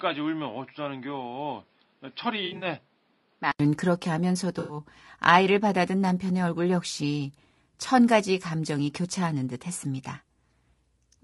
울면 어쩌자는겨. 철이 있네. 말은 그렇게 하면서도 아이를 받아든 남편의 얼굴 역시 천 가지 감정이 교차하는 듯 했습니다.